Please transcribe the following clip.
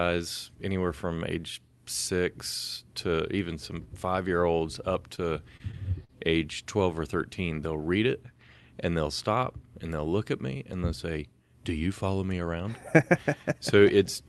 guys, anywhere from age six to even some five year olds up to age 12 or 13, they'll read it and they'll stop and they'll look at me and they'll say, Do you follow me around? so it's